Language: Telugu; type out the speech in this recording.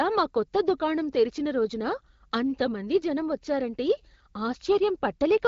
మా కొత్త దుకాణం తెరిచిన రోజున అంతమంది జనం వచ్చారంటే ఆశ్చర్యం